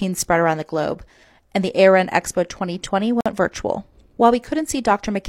spread around the globe, and the AORN Expo 2020 went virtual. While we couldn't see Dr.